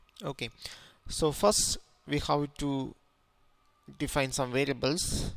okay so first we have to define some variables